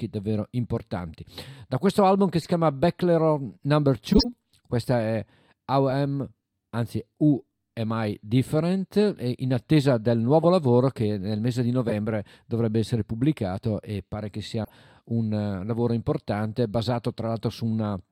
davvero importanti. Da questo album che si chiama Beckler No. 2 2, questa è How Am, anzi U Am I Different, in attesa del nuovo lavoro che nel mese di novembre dovrebbe essere pubblicato e pare che sia un eh, lavoro importante, basato tra l'altro su una